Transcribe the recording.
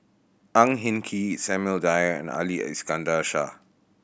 Ang Hin Kee Samuel Dyer and Ali Iskandar Shah